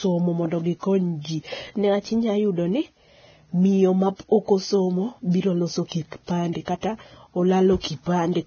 mosomo mondo gi kony ji. Ne wach inya yudo ni miyo ma ok osomo biro loso kipande kata olalo kipande